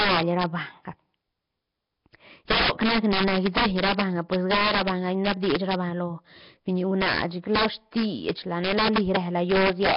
bail ra banga lla roc nac ni nac rseeñ ra banga pues gee ra banga niab dish ra banga lo biñi huana chic la shiit la ne la li rela yoö sied